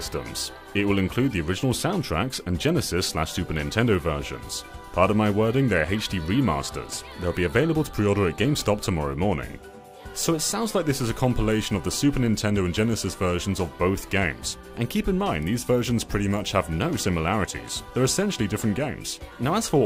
systems. It will include the original soundtracks and Genesis slash Super Nintendo versions. Part of my wording, they're HD remasters. They'll be available to pre-order at GameStop tomorrow morning so it sounds like this is a compilation of the Super Nintendo and Genesis versions of both games. And keep in mind, these versions pretty much have no similarities, they're essentially different games. Now as for